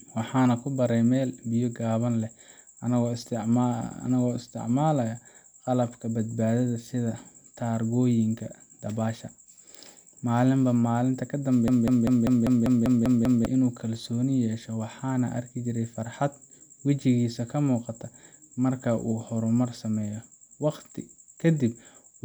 Waxaan ku baray meel biyo gaagaaban leh, annagoo isticmaala qalabka badbaadada sida taargooyinka dabaasha. Maalinba maalinta ka dambeysa inuu kalsooni yeesho, waxaan arki jiray farxad wajigiisa ka muuqata marka uu horumar sameeyo. Waqti ka dib